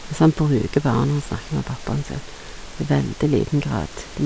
Men som han bruker bare når han snakker med pappaen sin, og i veldig liten grad